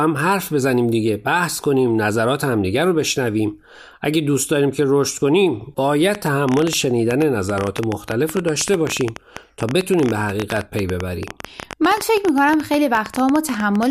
هم حرف بزنیم دیگه بحث کنیم نظرات همدیگر رو بشنویم اگه دوست داریم که رشد کنیم باید تحمل شنیدن نظرات مختلف رو داشته باشیم تا بتونیم به حقیقت پی ببریم من فکر میکنم خیلی وقتها ما تحمل